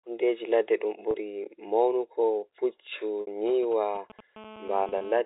Ekitaago ɗemle ɗuɗɗum belɗum nden welnde masin